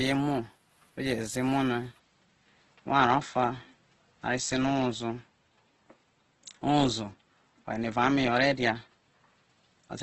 ye emo̱ ara je ze emo na, then owo arao ofa no are se no owozo owozo oyena evao ame ore na